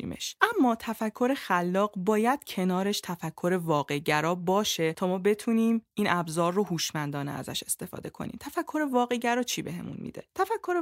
باشیمش اما تفکر خلاق باید کنارش تفکر واقعگرا باشه تا ما بتونیم این ابزار رو هوشمندانه ازش استفاده کنیم تفکر واقعگرا چی بهمون میده تفکر